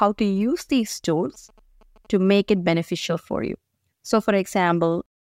how to use these tools to make it beneficial for you. So, for example,